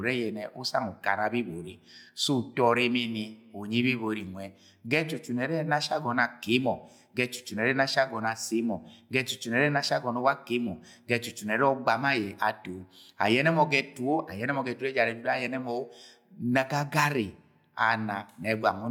uyẹnẹ yẹnẹ usang ukana brbori se uto ọrimini unyi bebori nwẹ. Gẹ ẹtutun arẹ nọ asi agọnọ akemo, gọ ẹtutun arẹ nọ asi agọnọ asẹmo, ge ẹtutun ere nọ asi agọnọ wa akemo, ga etutun arẹ ọgba ma ayẹ atọ. Ayẹnẹ mọ ga etu o, ayẹnẹ ga ẹdudu ẹjara ẹdudu yẹ ayẹnẹ mọ ma agagari ana nẹ gwang nwe